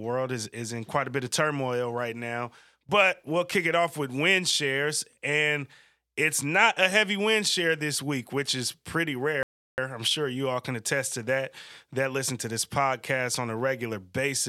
world is, is in quite a bit of turmoil right now. But we'll kick it off with win shares and – it's not a heavy win share this week, which is pretty rare. I'm sure you all can attest to that, that listen to this podcast on a regular basis.